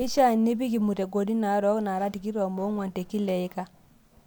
Keishaa nipik imutegoni naarook naara tikitam oong'uan te Kila eika.